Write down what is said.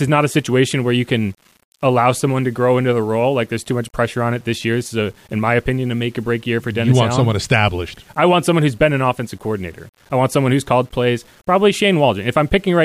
is not a situation where you can allow someone to grow into the role. Like there's too much pressure on it this year. This is, a, in my opinion, a make or break year for Dennis. You want Allen. someone established. I want someone who's been an offensive coordinator. I want someone who's called plays. Probably Shane Waldron. If I'm picking right